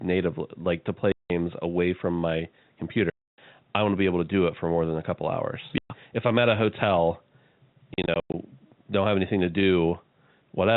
native, like to play games away from my computer, I want to be able to do it for more than a couple hours. Yeah. If I'm at a hotel, you know, don't have anything to do, whatever,